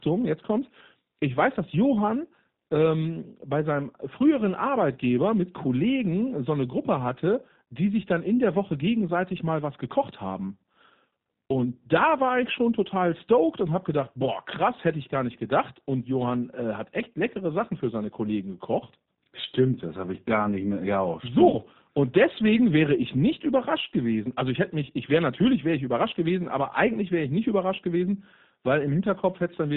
Achtung, jetzt kommt's, ich weiß, dass Johann ähm, bei seinem früheren Arbeitgeber mit Kollegen so eine Gruppe hatte, die sich dann in der Woche gegenseitig mal was gekocht haben. Und da war ich schon total stoked und habe gedacht, boah, krass, hätte ich gar nicht gedacht. Und Johann äh, hat echt leckere Sachen für seine Kollegen gekocht. Stimmt, das habe ich gar nicht mehr. Ja, oh, so. Und deswegen wäre ich nicht überrascht gewesen. Also ich hätte mich, ich wäre natürlich wäre ich überrascht gewesen, aber eigentlich wäre ich nicht überrascht gewesen, weil im Hinterkopf hätte es dann